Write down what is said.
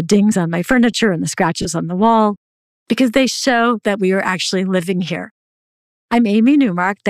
dings on my furniture and the scratches on the wall because they show that we are actually living here. I'm Amy Newmark.